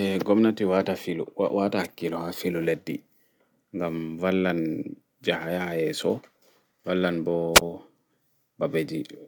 Eeeh gomnati waata hakkilo haa filu leɗɗi ngam wallan jaha yaha yeeso wallanɓo ɓaɓeji